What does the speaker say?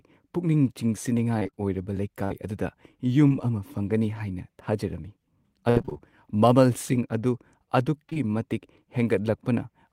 ꯄꯨꯛꯅꯤꯡ ꯆꯤꯡꯁꯤꯟꯅꯤꯡꯉꯥꯏ ꯑꯣꯏꯔꯕ ꯂꯩꯀꯥꯏ ꯑꯗꯨꯗ ꯌꯨꯝ ꯑꯃ ꯐꯪꯒꯅꯤ ꯍꯥꯏꯅ ꯊꯥꯖꯔꯝꯃꯤ, ꯑꯗꯨꯕꯨ ꯃꯃꯜꯁꯤꯡ ꯑꯗꯨ ꯑꯗꯨꯛꯀꯤ ꯃꯇꯤꯛ ꯍꯦꯟꯒꯠꯂꯛꯄꯅ